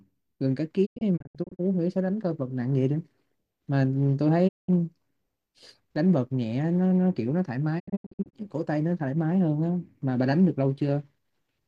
gần cả ký ấy mà tôi cũng không hiểu sao đánh cơ vợt nặng vậy nữa. Mà tôi thấy đánh vợt nhẹ nó nó kiểu nó thoải mái nó cái, cái cổ tay nó thoải mái hơn á. Mà bà đánh được lâu chưa?